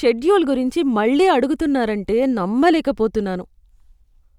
Schedule గురించి మళ్ళీ అడుగుతున్నారంటే నమ్మలేకపోతున్నాను!